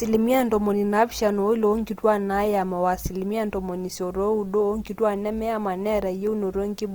asilimia ntomoni naapishana oile oonkituaak naayama o asilimia ntomoni isiet ooudo aaonkituaak nemeyama neeta eyieunoto